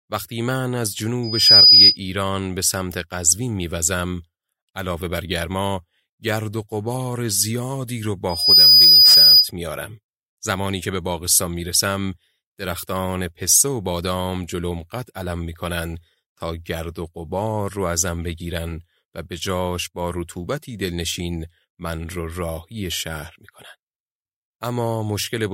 وقتی من از جنوب شرقی ایران به سمت قزوین میوزم، علاوه بر گرما، گرد و قبار زیادی رو با خودم به این سمت میارم. زمانی که به باغستان میرسم، درختان پسته و بادام جلوم قد علم میکنن تا گرد و قبار رو ازم بگیرن و به جاش با رطوبتی دلنشین من رو راهی شهر کنن. اما مشکل